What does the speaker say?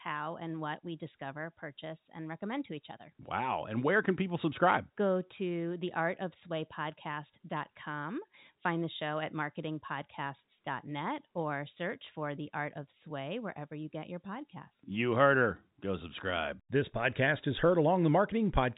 how and what we discover, purchase, and recommend to each other. Wow. And where can people subscribe? Go to theartofswaypodcast.com, find the show at marketingpodcasts.net, or search for The Art of Sway wherever you get your podcast. You heard her. Go subscribe. This podcast is heard along the Marketing